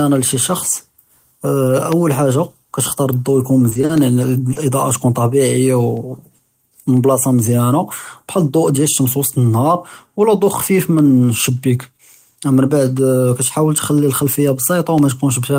לשי שח'ץ אול חאגה כתכּתאר אלדו, יכון מזיאן, אלאדאאַה תכון טבעִעִיה וּמן בלאצע מזיאנה בחאל אלדו דיאל אשמש פי וצט אנהאר, ולא דו חפיף מן אלשבּיכּ, מןבעד כתחאוול תכּ'לי אלח'לפיה בּסיטה וּמתכּונש